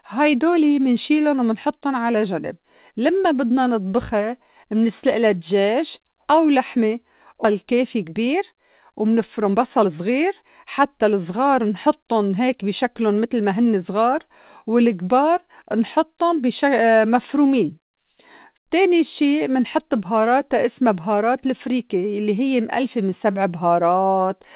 هيدولي منشيلُن ومنحطّن على جنب، لمّا بدنا نطبخا منسلئلا دجاج أو لحمة، بصل كافي كبير ومنفرُم بصل زغير حتّى الزغار نحطّن هيك بي شكْلُن متل ما هنّي زغار والكبار نحطّن بي شا مفرومين، تاني شي منحط بهاراتا إسما بهارات لفريكة يلّي هيّ مألّفة من سبع بهارات،